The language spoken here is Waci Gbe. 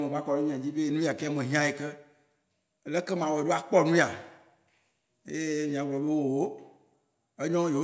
me va kɔɖe mía dzi be enu yakea mehiã eyike. Leke ma awɔe ɖo akpɔ nuya? Eye mìa gblɔ be owo, enyo yewo